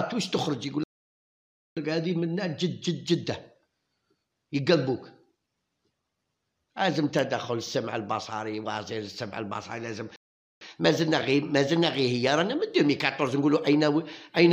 توش تخرج يقول لك هذه منا جد جد جده يقلبوك لازم تدخل السمع البصري وزير السمع البصري لازم ما زلنا غير ما زلنا غير هي رانا من 2014 نقولوا اين اين